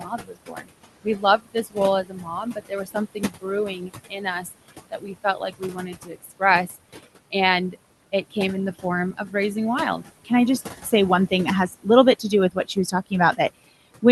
Wild was born. We loved this role as a mom, but there was something brewing in us that we felt like we wanted to express. And it came in the form of Raising Wild. Can I just say one thing that has a little bit to do with what she was talking about? That when